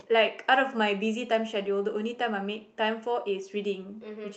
like out of my busy time schedule the only time I've made time for is reading which